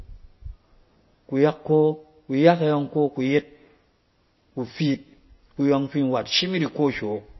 kuyak ko, kyak e yɔng ko kuyet ku fiit ku yɔng fi nwat shim yit iko hywɛ wo